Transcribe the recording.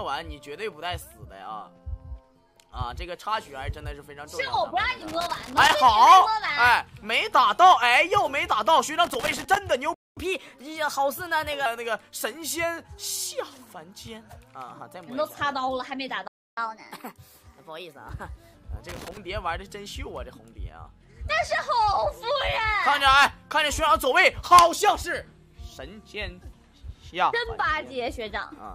完，你绝对不带死的啊！啊，这个插曲还真的是非常重要。是我不让你摸完吗？哎好，哎没打到，哎又没打到，学长走位是真的牛批，好似呢那个那个神仙下凡间啊！哈，再摸。我都擦刀了，还没打到呢。不好意思啊，这个红蝶玩的真秀啊，这红蝶啊。那是红夫人，看着哎，看着学长走位，好像是神仙下真八杰学长啊，